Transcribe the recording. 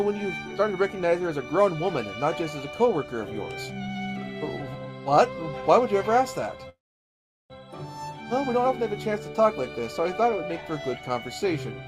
when you started to recognize her as a grown woman and not just as a co-worker of yours. What? Why would you ever ask that? Well, we don't often have a chance to talk like this, so I thought it would make for a good conversation.